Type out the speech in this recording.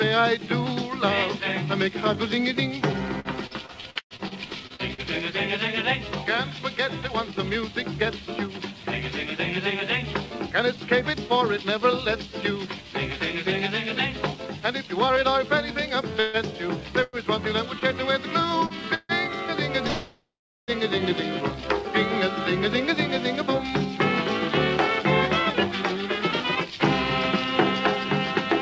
say, I do love. I make her go ding a ding. Can't forget it once the music gets you. Can escape it for it never lets you. And if you're worried or if anything upsets you, there is one thing that will change the way the gloom. Ding a ding a ding a ding a ding. Ding a ding a ding a ding.